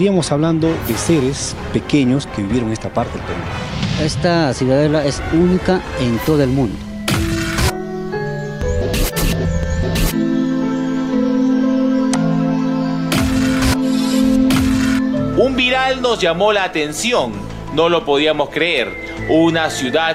Estaríamos hablando de seres pequeños que vivieron esta parte del Perú. Esta ciudadela es única en todo el mundo. Un viral nos llamó la atención, no lo podíamos creer. Una ciudad